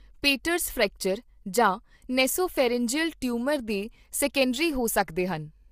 Petrous fracture ਜਾਂ nasopharyngeal tumour ਦੇ secondary ਹੋ ਸਕਦੇ ਹਨ।